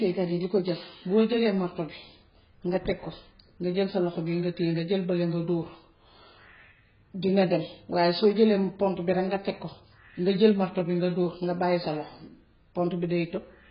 Liggéeykat yi di ko jël. Boo jëlee marto bi nga teg ko, nga jël sa loxo bii nga tëye, nga jël bële nga dóor, dina dem. Waaye soo jëlee pont bi rekk nga teg ko, nga jël marto bi nga dóor, nga bàyyi sa loxo pont bi day tëb